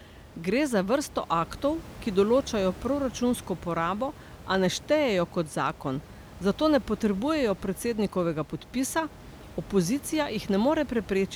Gre za vrsto aktov, ki določajo proračunsko porabo, a ne štejejo kot zakon, zato ne potrebujejo predsednikovega podpisa, opozicija jih ne more preprečiti